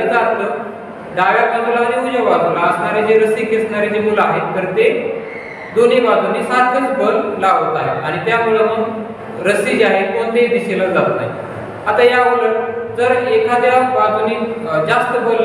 याचा अर्थ डाव्या बाजूला आणि उजव्या बाजूला असणारे जे रस्सी खेचणारे जे मुलं आहेत तर ते दोन्ही बाजूंनी सारखंच बल लावत आहे आणि त्यामुळं मग रस्सी जी आहे कोणत्याही दिशेला जात नाही आता या उलट जर एखाद्या बाजूने जास्त बल